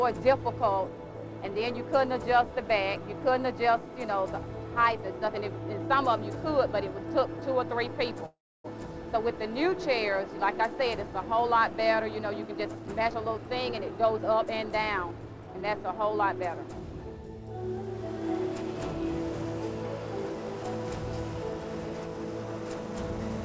difficult. And then you couldn't adjust the back. You couldn't adjust, you know, the height and stuff. And, it, and some of them you could, but it took two or three people. So with the new chairs, like I said, it's a whole lot better. You know, you can just mash a little thing and it goes up and down. And that's a whole lot better.